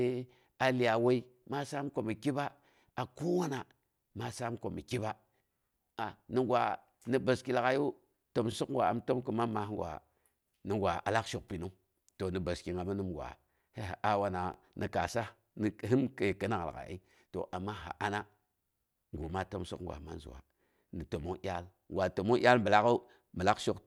a iyai wai, maa saam komi kiba a kowama ma saam komi kiba. Ni gwa ni bəski lag'aiyu, təm suk gwa am təmka man maas gwa, ni gwa alak shok pinung. To ni bəski ami nimgwa. nya si aa wanawa ni kaasas hin kəi kɨnang lag'ai ai, to amma sɨ ana təmong sok gwa ma təm sok gwa man zɨwa ni təmong dyaal gwa təmong dyaal pang bilaak'u, nim gwa